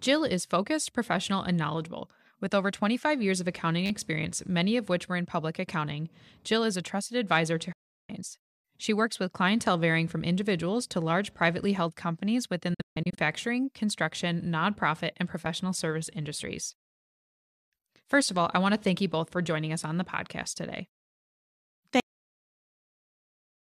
Jill is focused, professional, and knowledgeable. With over 25 years of accounting experience, many of which were in public accounting, Jill is a trusted advisor to clients. She works with clientele varying from individuals to large privately held companies within the manufacturing, construction, nonprofit, and professional service industries. First of all, I want to thank you both for joining us on the podcast today.